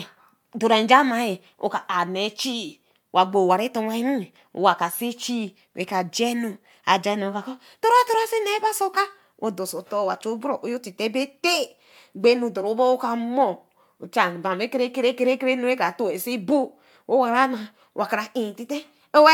dora nja mu-ɛh kara kɔ̃ dora nja mu-ɛh wo ka ar nee ɛtch owa gbo owa retor-ɛh owa ka si ɛchi we ka ja-nu ajanu wo ka kɔ̃ tora tora sẽ nee ba oso ka we adori otor iwa chu obri ‘o’ tite bo teh ɛgbea-e dorobo ka mo ja bra kerekae-nu ka toi si abo owa kra intite ɛh we